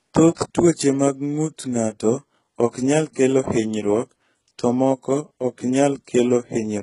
Thoth tuoche mag ng�ut ng�ato ok nyal kelo hinyruok, to moko ok nyal kelo hinyruok.